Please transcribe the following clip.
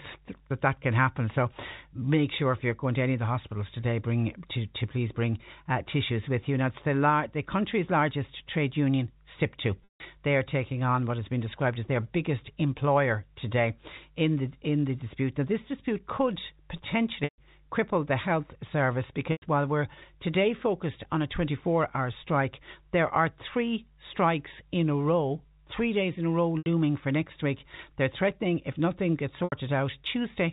that that can happen. So make sure if you're going to any of the hospitals today, bring to, to please bring uh, tissues with you. Now it's the lar- the country's largest trade union, SIPTU. They are taking on what has been described as their biggest employer today in the in the dispute. Now this dispute could potentially cripple the health service because while we're today focused on a 24 hour strike, there are three strikes in a row three days in a row looming for next week. They're threatening if nothing gets sorted out Tuesday,